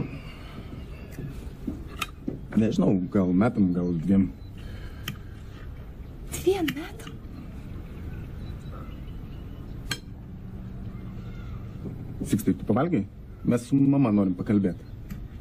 Nežinau, gal metam, gal dviem. Dviem metam? tai tu pavalgiai? Mes su mama norim pakalbėti.